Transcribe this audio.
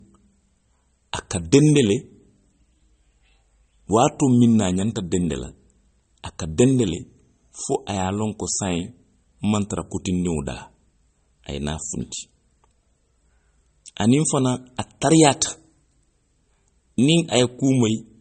a ka dennde le, waatoo miŋ na a ňanta dennde la, a ka dennde fo a ye a loŋ ko saayiŋ, nmaŋ tara kutindiŋo daa. A ye naa funti. Aniŋ fanaŋ, a tariyaata. Niŋ a ye kuu moyi.